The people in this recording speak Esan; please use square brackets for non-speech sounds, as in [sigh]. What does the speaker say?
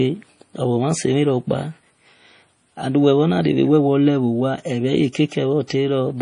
yale ebhe se-mhi rokpa [unintelligible]